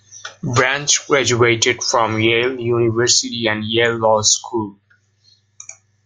Branch graduated from Yale University and Yale Law School.